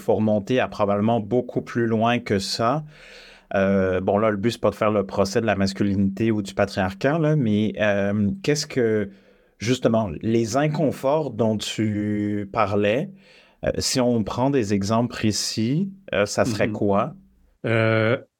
faut remonter à probablement beaucoup plus loin que ça. Euh, bon, là, le but, c'est pas de faire le procès de la masculinité ou du patriarcat, mais euh, qu'est-ce que, justement, les inconforts dont tu parlais, si on prend des exemples précis, ça serait mhm. quoi?